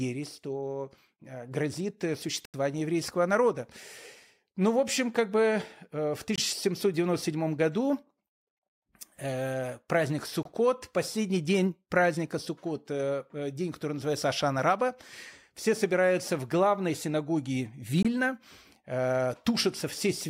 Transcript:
ересь, то грозит существование еврейского народа. Ну, в общем, как бы в 1797 году Э, праздник Суккот, последний день праздника Суккот, э, э, день, который называется Ашана Раба. Все собираются в главной синагоге Вильна, э, тушатся все